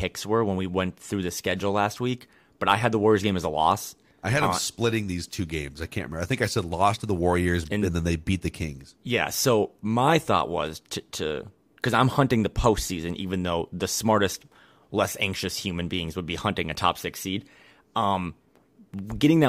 picks were when we went through the schedule last week but i had the warriors game as a loss I had them uh, splitting these two games. I can't remember. I think I said lost to the Warriors and, and then they beat the Kings. Yeah. So my thought was to because I'm hunting the postseason, even though the smartest, less anxious human beings would be hunting a top six seed. Um, getting that